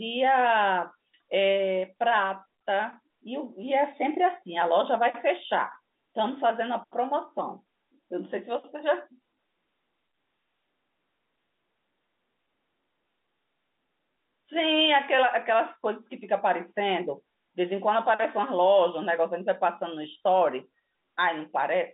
vendia é, prata, e, o- e é sempre assim: a loja vai fechar, estamos fazendo a promoção. Eu não sei se você já Sim, aquela, aquelas coisas que fica aparecendo. De vez em quando aparece uma loja, um negócio, a gente vai passando no story. Ai, não parece?